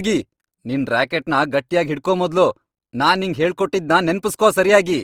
ಹುಡ್ಗಿ! ನಿನ್ ರ್ಯಾಕೆಟ್ನ ಗಟ್ಯಾಗ್ ಹಿಡ್ಕೋ ಮೊದ್ಲು. ನಾನ್ ನಿಂಗ್ ಹೇಳ್ಕೊಟ್ಟಿದ್ನ ನೆನ್ಪುಸ್ಕೋ ಸರ್ಯಾಗಿ.